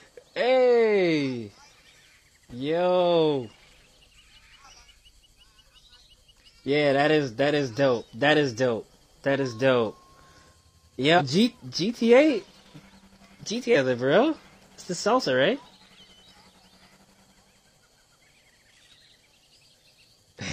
Hey. Yo. Yeah, that is that is dope. That is dope. That is dope. Yo, G GTA GTA together, bro. It's the salsa, right?